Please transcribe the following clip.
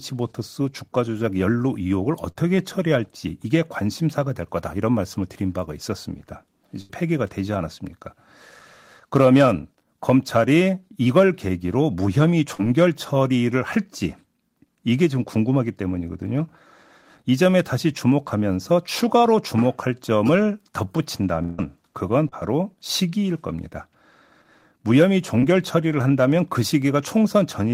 도이치모터스 주가 조작 연루 의혹을 어떻게 처리할지 이게 관심사가 될 거다 이런 말씀을 드린 바가 있었습니다. 이제 폐기가 되지 않았습니까? 그러면 검찰이 이걸 계기로 무혐의 종결 처리를 할지 이게 지금 궁금하기 때문이거든요. 이 점에 다시 주목하면서 추가로 주목할 점을 덧붙인다면 그건 바로 시기일 겁니다. 무혐의 종결 처리를 한다면 그 시기가 총선 전이